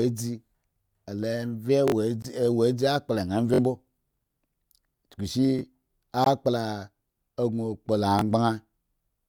adzi la vye wa dzi akpla an vye mbo akapla gon kpola anghban